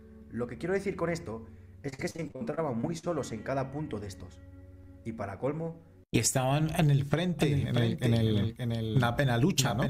Lo que quiero decir con esto es que se encontraban muy solos en cada punto de estos. Y para colmo... Y estaban en el frente, en el, en el, una pena lucha, ¿no?